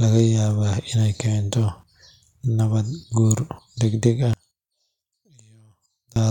laga yaabaa inay keento nabaad guur degdeg ah iyo